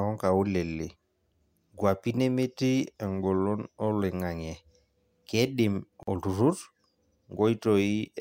toongaulele ,ngwapi nemetii englon oloingang'e, kedim oltururr ngoitoi